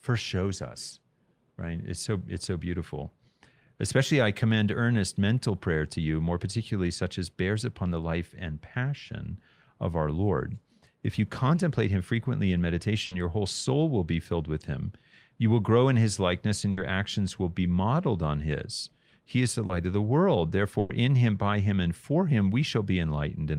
first shows us, right? It's so it's so beautiful. Especially, I commend earnest mental prayer to you, more particularly such as bears upon the life and passion of our Lord. If you contemplate him frequently in meditation, your whole soul will be filled with him. You will grow in his likeness, and your actions will be modeled on his. He is the light of the world. Therefore, in him, by him, and for him, we shall be enlightened and